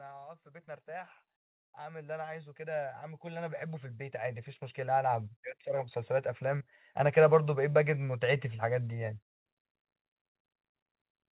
انا هقعد في بيتنا ارتاح اعمل اللي انا عايزه كده اعمل كل اللي انا بحبه في البيت عادي مفيش مشكله العب اتفرج على مسلسلات افلام انا كده برضو بقيت بجد متعتي في الحاجات دي يعني